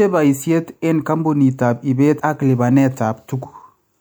baisyet en koombunitaab ibeet ak libaneetab tukuk?